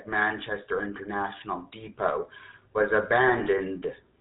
Manchester International Depot was abandoned.